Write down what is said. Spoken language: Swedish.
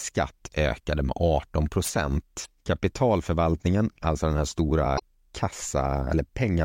skatt ökade med 18 procent. Kapitalförvaltningen, alltså den här stora kassa eller